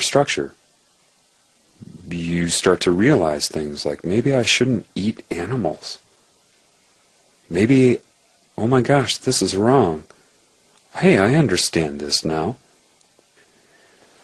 structure. You start to realize things like maybe I shouldn't eat animals. Maybe, oh my gosh, this is wrong. Hey, I understand this now.